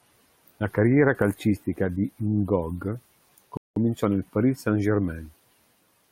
La carriera calcistica di N'gog cominciò nel Paris Saint-Germain.